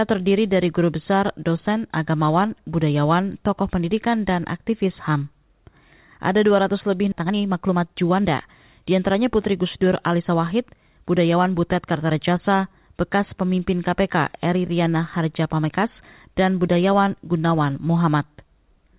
terdiri dari guru besar, dosen, agamawan, budayawan, tokoh pendidikan, dan aktivis HAM. Ada 200 lebih menandatangani maklumat Juanda, di antaranya Putri Gusdur Alisa Wahid, budayawan Butet Kartarajasa, bekas pemimpin KPK Eri Riana Harja Pamekas, dan budayawan Gunawan Muhammad.